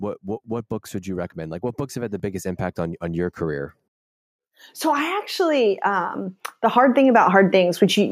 what, what what books would you recommend? Like, what books have had the biggest impact on on your career? So I actually um, the hard thing about hard things, which you,